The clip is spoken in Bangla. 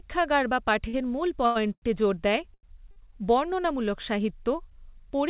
পরীক্ষাগার বা পাঠের মূল পয়েন্টে জোর দেয় বর্ণনামূলক সাহিত্য